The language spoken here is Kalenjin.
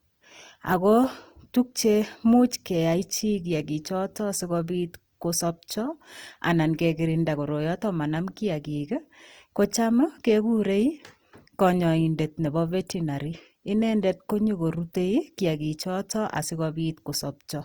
Ako tukche much keyachi kiagikchotok sikobit kosopcho anan kekirinda koroyotok manam kiagik, kocham kegurei konyoindet nebo vertinary. Inendet konyokorutei kiagichotok asikobit kosopcho.